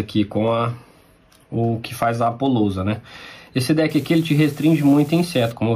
aqui com a o que faz a apolosa, né? Esse deck aqui ele te restringe muito inseto, como eu